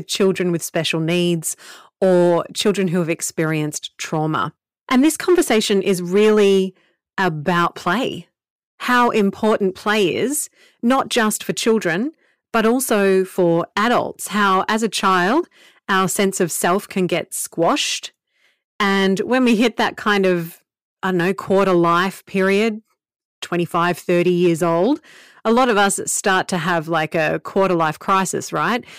children with special needs or children who have experienced trauma. And this conversation is really about play, how important play is, not just for children, but also for adults, how as a child, our sense of self can get squashed and when we hit that kind of, I don't know, quarter life period, 25, 30 years old, a lot of us start to have like a quarter life crisis, right?